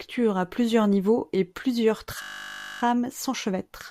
lecture à plusieurs niveaux et plusieurs trames s’enchevêtrent.